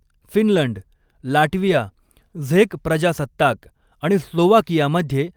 Finland, Latvia, झेक प्रजासत्ताक आणि स्लोव्हाकियामध्ये